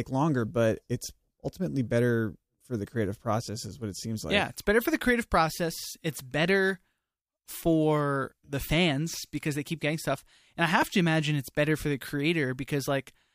longer but it's ultimately better for the creative process is what it seems like yeah it's better for the creative process it's better for the fans because they keep getting stuff and i have to imagine it's better for the creator because like